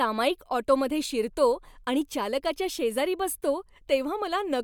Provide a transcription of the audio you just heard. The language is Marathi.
सामायिक ऑटोमध्ये शिरतो आणि चालकाच्या शेजारी बसतो तेव्हा मला